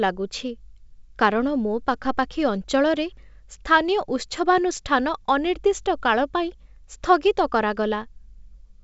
ଲାଗୁଛି, କାରଣ ମୋ ପାଖାପାଖି ଅଞ୍ଚଳରେ ସ୍ଥାନୀୟ ଉତ୍ସବାନୁଷ୍ଠାନ ଅନିର୍ଦ୍ଦିଷ୍ଟ କାଳ ପାଇଁ ସ୍ଥଗିତ କରାଗଲା।